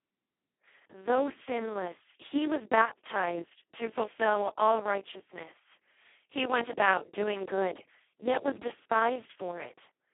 Though sinless, he was baptized to fulfill all righteousness. He went about doing good, yet was despised for it.